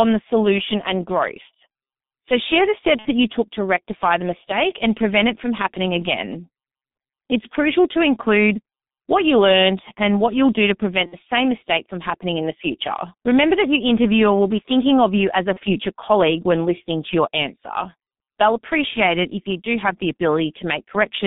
on the solution and growth. So, share the steps that you took to rectify the mistake and prevent it from happening again. It's crucial to include what you learned, and what you'll do to prevent same mistake from happening in the future. Remember that your interviewer will be thinking of you as a future colleague when listening to your answer. They'll appreciate it if you do have the ability to make corrections